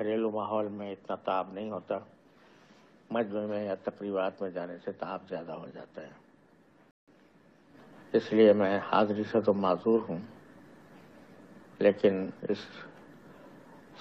घरेलू माहौल में इतना ताब नहीं होता मजमे में या तकरीबात में जाने से ताप ज़्यादा हो जाता है इसलिए मैं हाजिरी से तो माजूर हूँ लेकिन इस